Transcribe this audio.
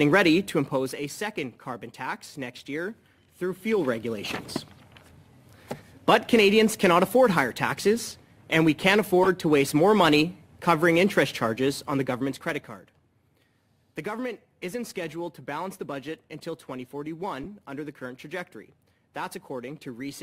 ready to impose a second carbon tax next year through fuel regulations. But Canadians cannot afford higher taxes, and we can't afford to waste more money covering interest charges on the government's credit card. The government isn't scheduled to balance the budget until 2041 under the current trajectory. That's according to recent